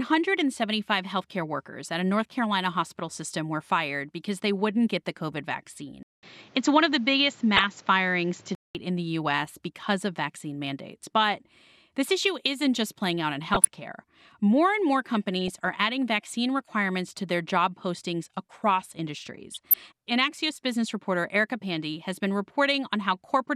175 healthcare workers at a North Carolina hospital system were fired because they wouldn't get the COVID vaccine. It's one of the biggest mass firings to date in the U.S. because of vaccine mandates. But this issue isn't just playing out in healthcare. More and more companies are adding vaccine requirements to their job postings across industries. And Axios business reporter Erica Pandey has been reporting on how corporate